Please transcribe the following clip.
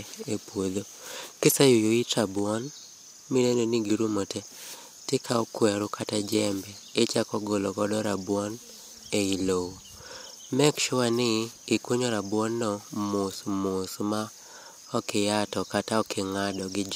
e puodho. Kise yuyo it rabuon mineno ni girumo tee tikaw kweru kata jembe ichako golo rabuon ei loo, make sure ni ikunyo rabuon no mos mos ma ok ihato kata ok ingado gi